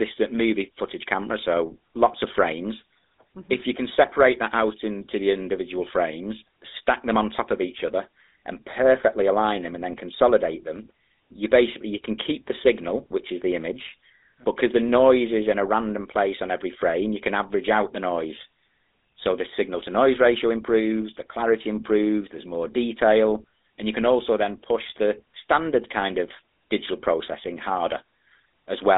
this uh, movie footage camera, so lots of frames. Mm-hmm. If you can separate that out into the individual frames, stack them on top of each other, and perfectly align them, and then consolidate them, you basically you can keep the signal, which is the image, but because mm-hmm. the noise is in a random place on every frame, you can average out the noise. So the signal to noise ratio improves, the clarity improves, there's more detail. And you can also then push the standard kind of digital processing harder as well.